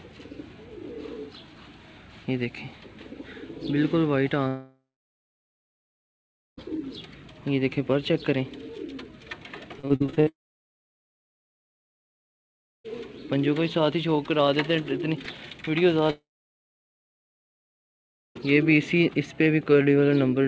ये देखें बिल्कुल वाइट आँख ये देखें पर चेक करें अगर दूसरे देखें पंजों को साथ ही शो करा देते हैं इतनी वीडियो ज़्यादा ये भी इसी इस पर भी कर्डी वाला नंबर